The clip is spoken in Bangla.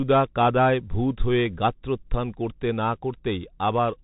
কাদায় ভূত হয়ে গাত্ৰোখান করতে না করতেই আবার